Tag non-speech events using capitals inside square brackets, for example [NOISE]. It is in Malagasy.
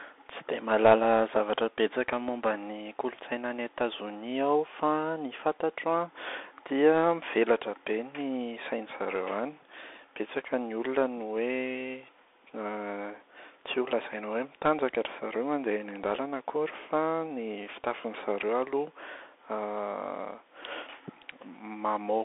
Tsy dia mahalala zavatra betsaka momba ny kolontsaina any Etazonia aho fa ny fantatro an dia mivelatra be ny sain’izareo any. Betsaka ny olona no hoe [HESITATION] tsy ho lazaina hoe mitanjaka ry zareo mandeha eny an-dalana akory fa ny fitafin’izareo aloha [HESITATION] m-mamoaka